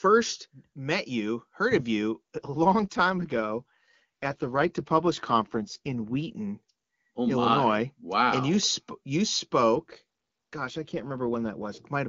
first met you, heard of you a long time ago at the Write to Publish conference in Wheaton, oh Illinois. Wow! And you sp- you spoke. Gosh, I can't remember when that was. Might have